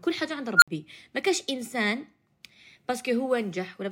كل حاجه عند ربي ما كاش انسان باسكو هو نجح ولا باسكو